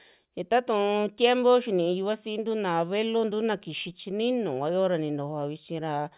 tatuun tiempo xinii yuvasintu na abuelontu na kixi chininu kua yoora nintojoa vichi ra,